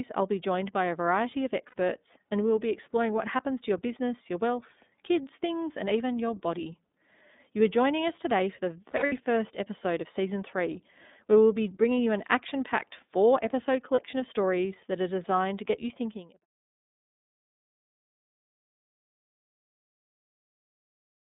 I'll be joined by a variety of experts, and we'll be exploring what happens to your business, your wealth, kids, things, and even your body. You are joining us today for the very first episode of Season 3, we'll be bringing you an action packed four episode collection of stories that are designed to get you thinking about everything to do with what happens when you die, and even some of the things happen before